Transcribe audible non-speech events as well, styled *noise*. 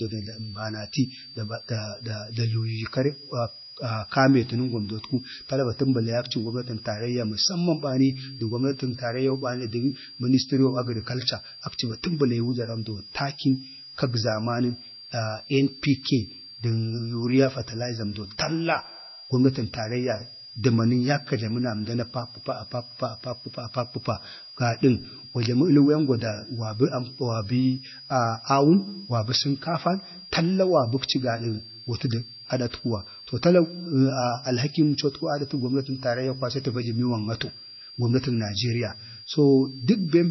də əmbanati da luyi *hesitation* kareg *hesitation* rametənəngamdotku tala va təmbəlayakcig gomnatəg taraiyya məsamman bani də gomnatən taraiyyau bani vanayi də mənistərig agrkaka, akci va təmbəlayag takin kag zamanən *hesitation* ən pi ke (NPK) dən yuriya (UREA) fatalizamdo talla gomnatən taraiyya dəg amənən yakka jləməna əmdan a pakpəpa a pakpəpa a pak pəpa gadən wa jləmə əlwengwa wabə wabii *hesitation* waba awun, waba sənkafan talla wabəkci gadag sənkafan talla wabakci gadəg wa tə du adatkuwa, to talla alhakimcotku adəg gomnaton taraiyya kwaci atə va jləmiwa gada ma atu gomnatag nijeriya so, dək bem